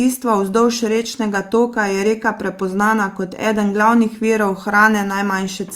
kmetijstva vzdolž rečnega toka je reka prepoznana kot eden glavnih virov hrane najmanjše